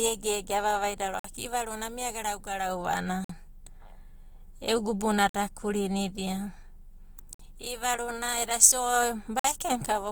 egege avavai ro'ava ko i'ivaruna amia garau garau va a'ana e'u gubunada a kurinidia va. I'ivaru eda sia o baeke na ka